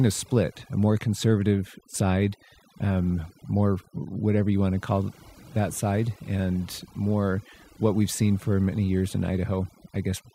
of split a more conservative side, um, more whatever you want to call that side, and more what we've seen for many years in Idaho. I guess,